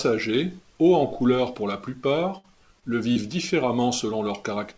passagers, hauts en couleur pour la plupart, le vivent différemment selon leur caractère.